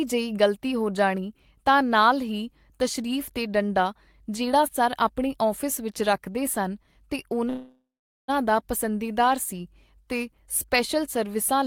ਜਈ ਗ਼ਲਤੀ ਹੋ ਜਾਣੀ ਤਾਂ ਨਾਲ ਹੀ ਤਸ਼ਰੀਫ਼ ਤੇ ਡੰਡਾ ਜਿਹੜਾ ਸਰ ਆਪਣੇ ਆਫ਼ਿਸ ਵਿੱਚ ਰੱਖਦੇ ਸਨ ਤੇ ਉਹਨਾਂ ਦਾ ਪਸੰਦੀਦਾਰ ਸੀ ਤੇ ਸਪੇਸ਼ਲ ਸਰਵਿਸਾ